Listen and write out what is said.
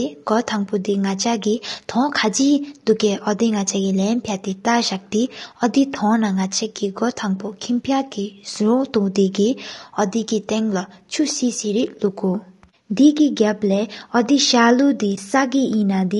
སུ་ན་ཆ་ན་དི་གོ་ཐང་པོ་དི། ཐུང་ཁ་གི་དུ་ཀ་ཨོ་དེ་དི་ནག་ཚ་གི་ལམ་ཕཏ། ཐག་ཟག་ཏེ་ཨི་དེ་ཐུང་ན་ནག་ཚ་གི་གོ་ཐང་པོ། ཀིམ་ཕ་གི་ཟུ་ཏོ་བྲེ་གི་འོ་བག་ཀོ་དུ་དཡེ་ན་ཚེར་ལུ་ཀུ། ཏེ་སག་ལོ་དི་ས་གི་ཨེན་ད་དེ་ས་བཀ་ཧོན་དེ་གི།